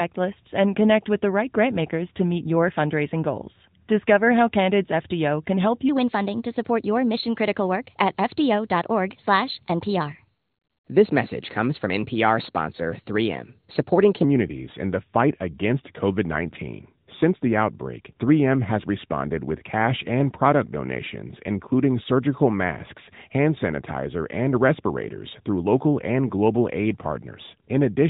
lists and connect with the right grantmakers to meet your fundraising goals. Discover how Candid's FDO can help you win funding to support your mission critical work at fdo.org/npr. This message comes from NPR sponsor 3M supporting communities in the fight against COVID 19. Since the outbreak, 3M has responded with cash and product donations, including surgical masks, hand sanitizer, and respirators through local and global aid partners. In